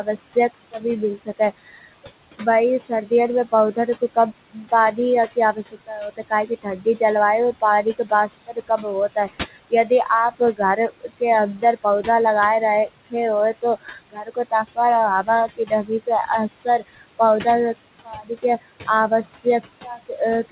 अनावश्यक नमी मिल सकाए। वही सर्दियन में पौधन को कम पानी की आवश्यकता होत है। काये की ठंडी जलवायु पानी को वाष्परण कम होत है। यदि आप घर के अंदर पौधा लगाय रहए होए। तऊ घर को तापमान और हवा की नमी को अनुसार पौधा पानी के आवश्यकता के